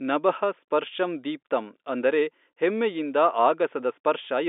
ನಭಃ ಸ್ಪರ್ಷಂ ದೀಪ್ತಂ ಅಂದರೆ ಹೆಮ್ಮೆಯಿಂದ ಆಗಸದ ಸ್ಪರ್ಶ